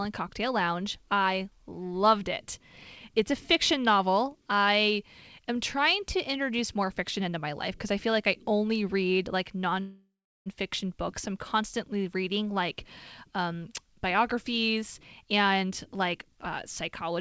and Cocktail Lounge. I loved it. It's a fiction novel. I am trying to introduce more fiction into my life because I feel like I only read like nonfiction books. I'm constantly reading like um, biographies and like uh, psychology